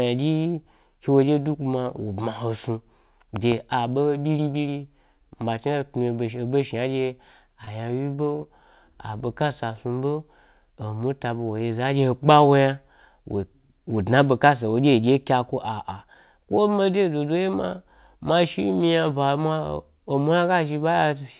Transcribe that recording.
yna dyi-ke wo ɗye du kuma wo bmahe snu de aɓe ɓyiri ɓyiri nɓa chna tnuye ɓe eɓe shna ɗye a ynawyi be, a bekasa snu ɓe, emu taba wo ye za nɗye he kpa wo yna wo, wo dna be kasa wo dye dye kyaku â â ko ma deyi dodo ɗye ma, ma shi myi yna ba me mu hna go zhi ɓa ya shi